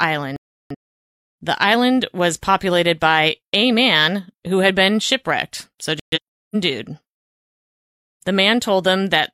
island the island was populated by a man who had been shipwrecked, so just one dude. The man told them that